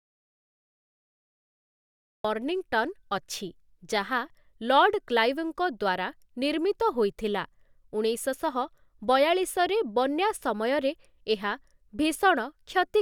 Mornington ଅଛି, ଯାହା lord କ୍ଳାଇଭଙ୍କ ଦ୍ୱାରା ନିର୍ମିତ ହୋଇଥିଲା । ଉଣେଇଶଶହ ବୟାଳିଶ ରେ ବନ୍ୟା ସମୟରେ ଏହା ଭୀଷଣ